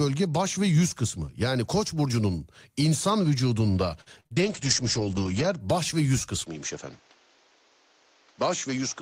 bölge baş ve yüz kısmı. Yani koç burcunun insan vücudunda denk düşmüş olduğu yer baş ve yüz kısmıymış efendim. Baş ve yüz kısmı.